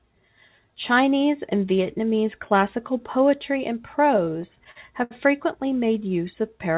Chinese and Vietnamese classical poetry and prose have frequently made use of